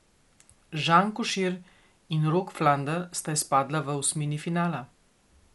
Žan Košir in Rok Flander sta izpadla v osmini finala.